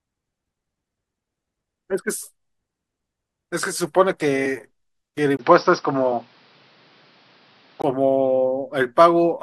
Es que, es es que se supone que, que el impuesto es como, como el pago